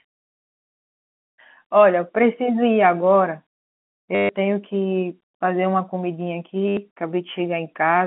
Olha, eu preciso ir agora. Eu tenho que fazer uma comidinha aqui. Acabei de chegar em casa,